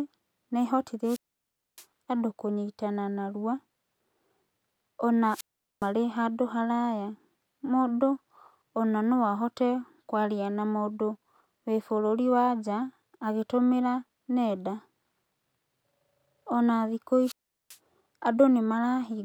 nĩhotithĩtie andũ kũnyitana narua, ona marĩ handũ haraya, mũndũ ona no ahote kwaria na mũndũ wĩ bũrũri wa nja, agĩtũmĩra nenda. Ona thikũ andũ nĩmarahingũra